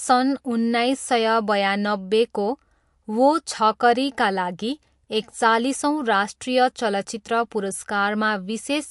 सन् उन्नाइस सय बयानब्बेको 'वो छकरी'का लागि एकचालिसौँ राष्ट्रिय चलचित्र पुरस्कारमा विशेष